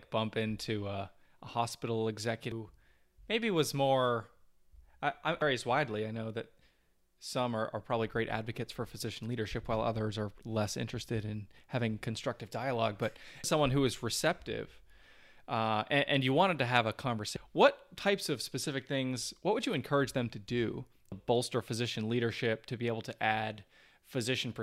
bump into a, a hospital executive who maybe was more I, i'm varies widely i know that some are, are probably great advocates for physician leadership while others are less interested in having constructive dialogue but someone who is receptive uh, and, and, you wanted to have a conversation what types of specific things what would you encourage them to do bolster physician leadership, to be able to add physician